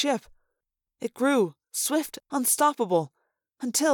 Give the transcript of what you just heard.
ship. It grew, swift, unstoppable, until,